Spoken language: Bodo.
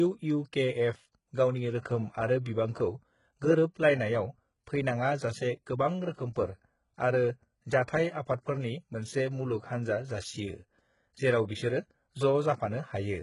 (डब्लिउ.इउ.के.एफ) गावनि रोखोम आरो बिबांखौ गोरोब लायनायाव फैनाङा जासे गोबां रोखोमफोर आरो जाथाइ आफादफोरनि मोनसे मुलुग हानजा जासियो जेराब बिसोरो ज' जाफानो हायो।